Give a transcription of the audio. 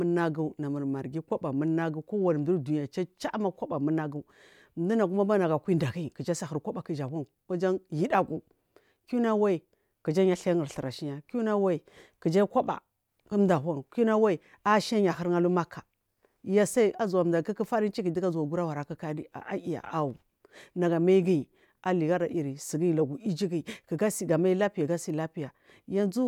munogu nagu namur marghi koba munagu mdu duniya chachama koba munagu mdunagum ban nagukwa dagiyi kujasa hur koba kuja han wajan yudagu kiunayal kuja niyu athairi thur ashna kiuna wai kuja koba dumdum alvan kiuwuna wai ashina niyu hurun alu makka ya su ayi azuwa mda farinduki azuwa mda kuku dugu azuwa mda kuku diyu azuwa mda kuku dugu azuwa guriya aiyiya awu nagu amaiguyi gala lamulsuguyi laugu iju giryi kukugu asi lapiya kugu amai lapiya yanzu